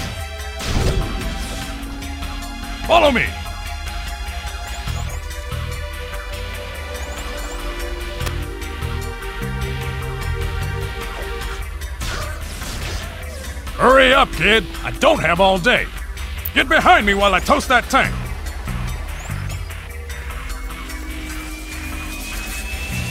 kid. I don't have all day. Get behind me while I toast that tank.